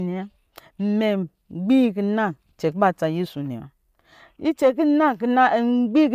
nɛ a, mɛ gbii kina ce ki ba tsa yesu nɛ wa, icɛ ngbi